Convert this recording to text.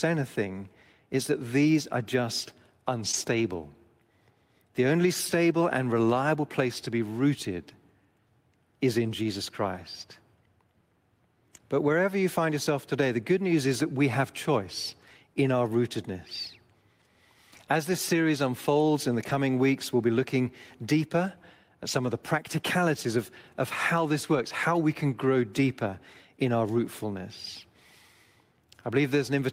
anything, it's that these are just unstable. The only stable and reliable place to be rooted is in Jesus Christ. But wherever you find yourself today, the good news is that we have choice in our rootedness. As this series unfolds in the coming weeks, we'll be looking deeper at some of the practicalities of, of how this works, how we can grow deeper in our rootfulness. I believe there's an